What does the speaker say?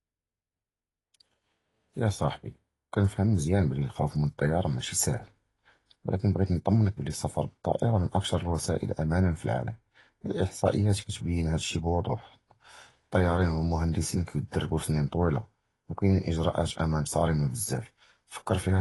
יַ צַחְבִּי קִנְפְהַם מְזְיַאן בְּלִי הַחוֹף מִן אַל-טַיַּארָה מַא שִי סַהֵל, וְלָקִין בָּغִית נְטַמְּנַּךּ בְּלִי הַסַּפַר בַּטַּיַּארָה מִן אַכְתַּר הַוָסַאִיל אַמָּאנָה פִי הָעָלַם, הָאִחְצָאאִיַּאת קִתְבִּין הַדִּיּ שִי בּוּדּוּח, הַטַּיַּארִין וְהַמּוֹהַנדִסִין קִידַרְבּוּ סִנִין טְווִילָה, וְקַאיֵן אִגְרָא'את אַמָּאנ סַארִמָה בְּזַאפ, פִכֵּר פִיהָ